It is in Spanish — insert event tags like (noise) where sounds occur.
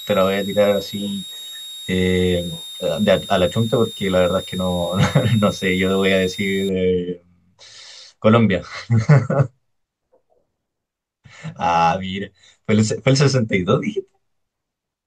te la voy a tirar así eh, de a, a la chunta porque la verdad es que no, (laughs) no sé. Yo voy a decir eh, Colombia. (laughs) Ah, mira. ¿Fue el, se- fue el 62, dijiste?